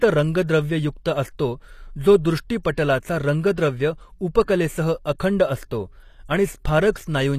रंगद्रव्ययुक्त असतो जो दृष्टीपटलाचा रंगद्रव्य उपकलेसह अखंड असतो आणि स्फारक स्नायूंच्या